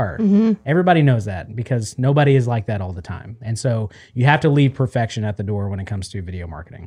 are. Mm-hmm. Everybody knows that because nobody is like that all the time. And so you have to leave perfection at the door when it comes to video marketing.